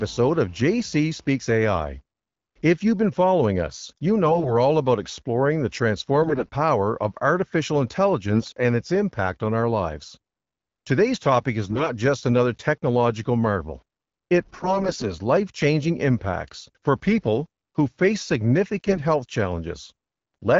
episode of JC Speaks AI. If you've been following us, you know we're all about exploring the transformative power of artificial intelligence and its impact on our lives. Today's topic is not just another technological marvel. It promises life changing impacts for people who face significant health challenges. Let's